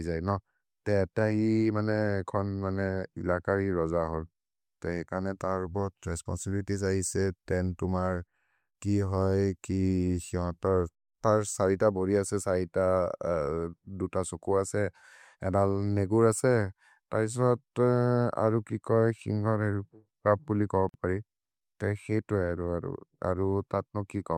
ऐजै न, ते एत हि मने खोन् इलकरि रोज होइ। ते हेकने तर् बोत् रेस्पोन्सिबिलितिएस् ऐजै से, तेन् तुमर् कि होइ, कि शिमतर्। तर् सहित बोरि असे, सहित दुत सुकु असे, एदल् नेगुर् असे, त एपिसोद् अरु कि कोइ, हिन्घर् एरु प्रपुलि कौ परि, ते हितो एरु अरु, अरु तत्ल,